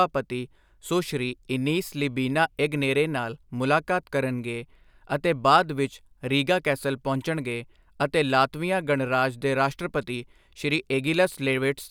ਸਭਾਪਤੀ Sushri Inese Libina Egnere ਨਾਲ ਮੁਲਾਕਾਤ ਕਰਨਗੇ ਅਤੇ ਬਾਅਦ ਵਿੱਚ ਰੀਗਾ ਕੈਸਲ ਪਹੁੰਚਣਗੇ ਅਤੇ ਲਾਤਵੀਆ ਗਣਰਾਜ ਦੇ ਰਾਸ਼ਟਰਪਤੀ ਸ਼੍ਰੀ ਏਗਿਲਸ ਲੇਵਿਟ੍ਸ